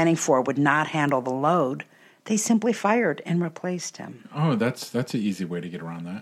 for would not handle the load, they simply fired and replaced him. Oh, that's that's an easy way to get around that.